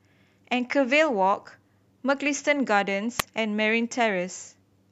Anchorvale Walk Mugliston Gardens and Merryn Terrace